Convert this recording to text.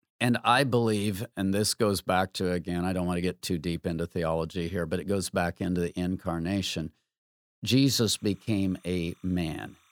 and I believe, and this goes back to, again, I don't want to get too deep into theology here, but it goes back into the incarnation. Jesus became a man,